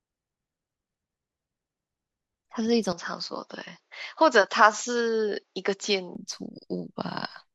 它是一种场所，对，或者它是一个建筑物吧。